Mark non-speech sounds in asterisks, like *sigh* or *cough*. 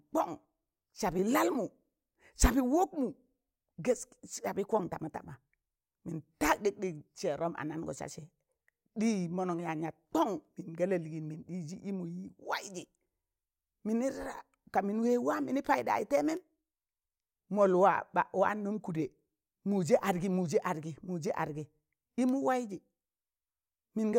kọn sabị lal mụ, sabị wọkmụ *ụnịntẹllịgẹblẹ* sabị kọn tamatama mịn tag ɗịkɗịk sẹẹro anam gụ sasẹ, ɗịyị mọnọn yaan yaat kọn, mịn ga lalịịnụm mịn ɗịịzịn ịm waịzị mịnị *unintelligible* ka mịn wẹẹg wam mịnị payịn ɗayị tẹẹmẹm mọl waanụn kụdẹ mụze adgị, mụzẹ adge, ịmụ waịzị mịn ga